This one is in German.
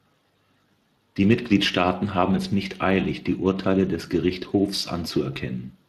Die Mitgliedstaaten haben es nicht eilig, die Urteile des Gerichthofs anzuerkennen.